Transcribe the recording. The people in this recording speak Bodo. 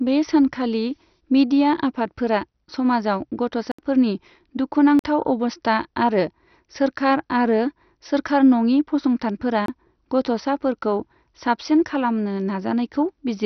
बे सानखालि मिडिया आफादफोरा समाजाव गथ'साफोरनि दुखुनांथाव अबस्था आरो सोरखार आरो सोरखार नङि फसंथानफोरा गथ'साफोरखौ साबसिन खालामनो नाजानायखौ बिजिरो।